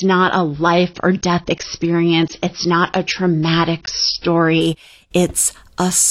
not a life or death experience. It's not a traumatic story. It's a